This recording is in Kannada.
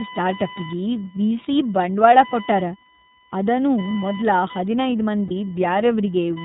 ಸ್ಟಾರ್ಟಪ್ಪಿಗಿ ವಿ.ಸಿ. ಬಂಡ್ವಾಳ ಕೊಟ್ಟಾರ, ಅದನೂ ಮೊದ್ಲ ೧೫ ಮಂದಿ ಬ್ಯಾರೆಯವ್ರಿಗಿ